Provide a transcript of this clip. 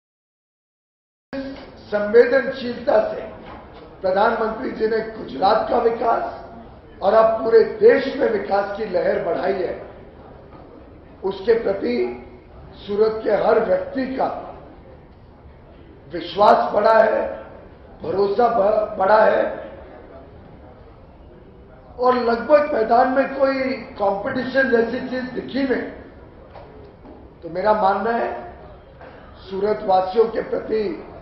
संवेदनशीलता से प्रधानमंत्री जी ने गुजरात का विकास और अब पूरे देश में विकास की लहर बढ़ाई है उसके प्रति सूरत के हर व्यक्ति का विश्वास बढ़ा है भरोसा बढ़ा है और लगभग मैदान में कोई कंपटीशन जैसी चीज दिखी नहीं तो मेरा मानना है सूरत वासियों के प्रति